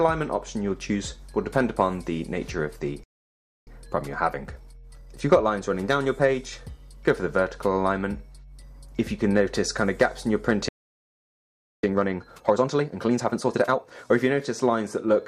alignment option you'll choose will depend upon the nature of the problem you're having. If you've got lines running down your page, go for the vertical alignment. If you can notice kind of gaps in your printing running horizontally and cleans haven't sorted it out, or if you notice lines that look